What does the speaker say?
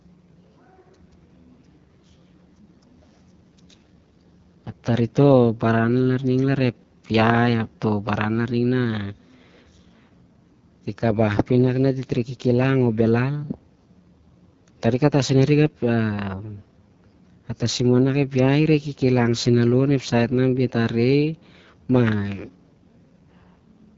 Tari toh baran larning larep iahi or di reh kabah nah dit reh kikilang o- bhelal. Tari tah- sen arik, ep iahi e reh kikilang senaloh onep taem